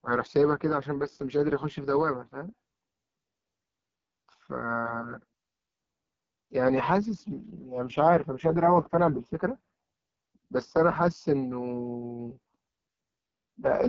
وهيروح سايبها كده عشان بس مش قادر يخش في دوامه فاهم ف يعني حاسس يعني مش عارف مش قادر اوي اقتنع بالفكره بس انا حاسس انه لا